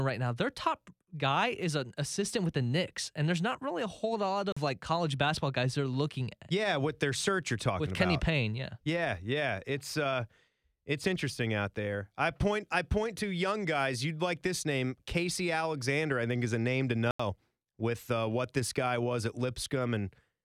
right now. Their top guy is an assistant with the Knicks, and there's not really a whole lot of like college basketball guys they're looking at. Yeah, with their search, you're talking with about. Kenny Payne. Yeah, yeah, yeah. It's uh, it's interesting out there. I point I point to young guys. You'd like this name, Casey Alexander. I think is a name to know with uh, what this guy was at Lipscomb and